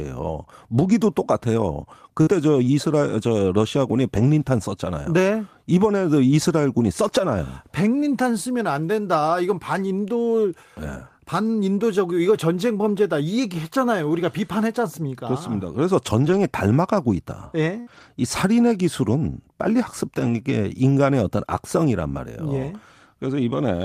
방식이에요. 무기도 똑같아요. 그때 저 이스라엘 저 러시아군이 백린탄 썼잖아요. 네. 이번에도 이스라엘군이 썼잖아요. 백린탄 쓰면 안 된다. 이건 반인도 네. 반인도적이고 이거 전쟁 범죄다 이 얘기 했잖아요. 우리가 비판했지 않습니까? 그렇습니다. 그래서 전쟁이 닮아가고 있다. 예? 이 살인의 기술은 빨리 학습된 게 인간의 어떤 악성이란 말이에요. 예? 그래서 이번에